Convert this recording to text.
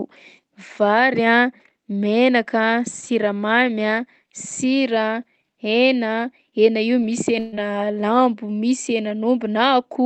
vary a, menaka, siramamy a, sira, hena a; hena io misy henanà lambo, misy henan'omby na akoho